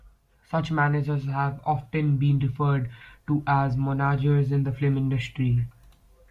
Such managers have often been referred to as "momagers" in the film industry.